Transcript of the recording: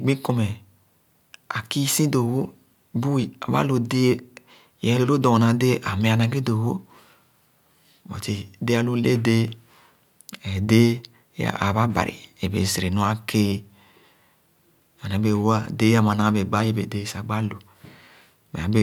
kɔ me-akiisi doo-wo, buu, ãba lo dẽẽ, ahu loo dorna dẽé, amea na ghe doo-wo, but-i déé alu le déé ẽẽ déé a ãã-ba. Bari, ẽ bẽẽ sere nua-kéé, nyorne bẽẽ-wo, dẽé àma naa bẽẽ gba yibe-déé sah gba-lu, meh ã bẽẽ